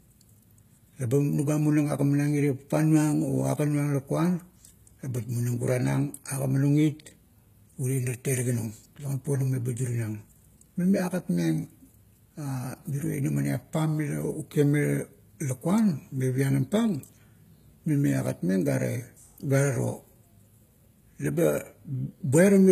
Leba nuga munang agamanang irie papa nuang, o aga nung lakuan, ebat munang guranang, agamanung it, urie inar teriginung talegan puonung eba durinang. Mime agat meng miro inamaniap pam la uke me lakuan, me pianam pang, mime agat meng gare ro. "Leba buiram